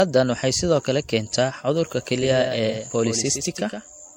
Xaaladdan waxay sidoo kale keentaa cudurka kelyaha ee polycysticka